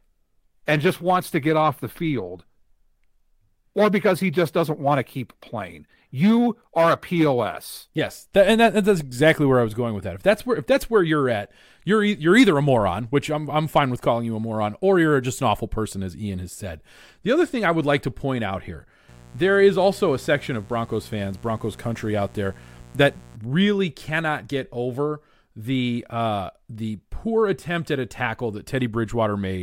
and just wants to get off the field, or because he just doesn't want to keep playing you are a POS. Yes, that, and that, that's exactly where I was going with that. If that's where if that's where you're at, you're e- you're either a moron, which I'm I'm fine with calling you a moron, or you're just an awful person, as Ian has said. The other thing I would like to point out here, there is also a section of Broncos fans, Broncos country out there that really cannot get over the uh, the poor attempt at a tackle that Teddy Bridgewater made